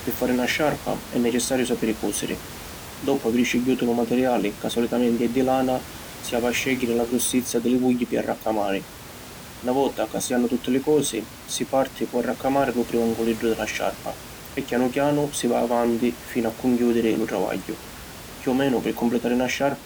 Pi fari na sciarpa è necessariu sapiri cusiri. Doppu aviri scigghiutu lu materiali ca solitamenti è di lana, si havi a scegghiri la grussizza di li vugghi pi arraccamari. Na vota ca si hannu tutti li cosi, si parti cu arraccamari lu primu anguliddu di la sciarpa e chianu chianu si va avanti finu a cunchiudiri lu travagghiu. Chiù o menu pi completari na sciarpa